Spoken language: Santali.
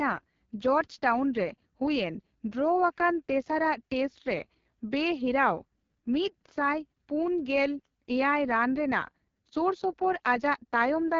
ᱨᱮᱱᱟᱜ ᱡᱚᱨᱡᱽ ᱴᱟᱺᱣᱩᱱ ᱨᱮ ᱦᱩᱭᱮᱱ ᱰᱨᱚ ᱟᱠᱟᱱ ᱛᱮᱥᱟᱨᱟᱜ ᱴᱮᱥᱴ ᱨᱮ ᱵᱮᱼᱦᱤᱨᱟᱹᱣ ᱑᱔᱗ ᱨᱟᱱ ᱨᱮᱱᱟᱜ ᱥᱳᱨᱥᱳᱯᱳᱨ ᱟᱡᱟᱜ ᱛᱟᱭᱚᱢ